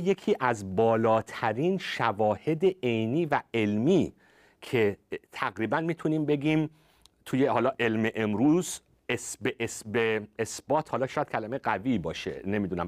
یکی از بالاترین شواهد عینی و علمی که تقریبا میتونیم بگیم توی حالا علم امروز اس به اثبات حالا شاید کلمه قوی باشه نمیدونم